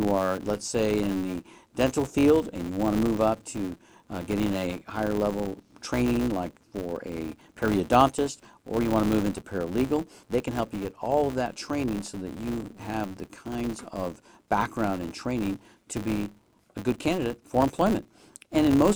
are, let's say, in the dental field and you want to move up to uh, getting a higher level training like for a periodontist or you want to move into paralegal, they can help you get all of that training so that you have the kinds of background and training to be a good candidate for employment. And in most